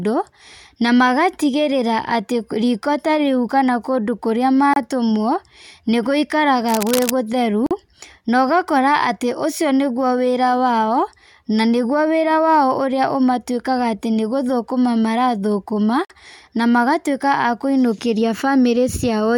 , na magatigĩrĩria atĩ riko ta rĩu kana kũndũ ta kũrĩa matũmwo, nĩgũikaraga gwĩ gũtheru, na ũgakora atĩ ũcio nĩgwo wĩra wao, na nĩgwo wĩra wao urĩa ũtwĩkaga atĩ nĩgũthũkũma marathũkũma , na magwatwĩka akũinũkĩria bamĩrĩ ciao